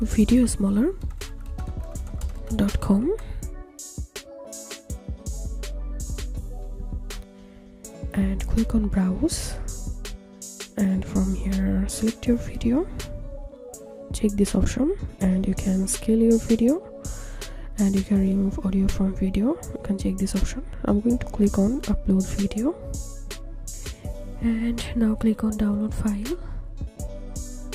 video com. and click on browse and from here select your video check this option and you can scale your video and you can remove audio from video you can check this option i'm going to click on upload video and now click on download file